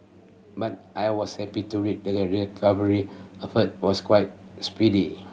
but I was happy to read that the recovery effort was quite speedy